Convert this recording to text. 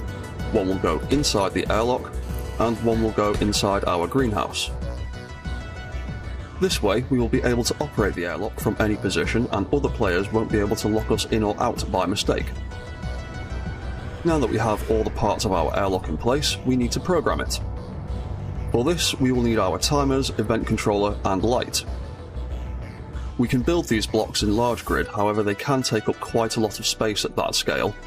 one will go inside the airlock, and one will go inside our greenhouse. This way, we will be able to operate the airlock from any position and other players won't be able to lock us in or out by mistake. Now that we have all the parts of our airlock in place, we need to program it. For this, we will need our timers, event controller and light. We can build these blocks in large grid, however they can take up quite a lot of space at that scale.